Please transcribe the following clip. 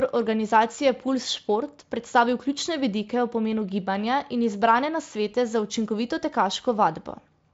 organizacije Pulz šport, predstavil ključne vidike o pomenu gibanja in izbrane nasvete za učinkovito tekaško vadbo.